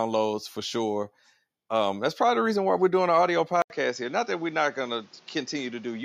downloads for sure. Um, that's probably the reason why we're doing an audio podcast here. Not that we're not going to continue to do